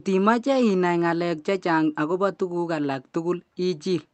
imache inai ng'alek chechang agobo tuguk alak tugul ichil